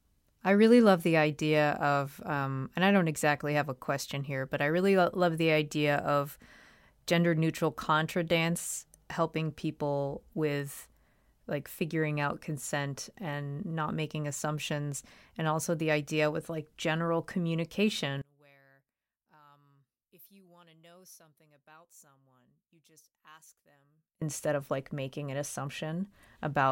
I really love the idea of, um, and I don't exactly have a question here, but I really lo- love the idea of gender neutral contra dance helping people with like figuring out consent and not making assumptions and also the idea with like general communication where um, if you want to know something about someone you just ask them instead of like making an assumption about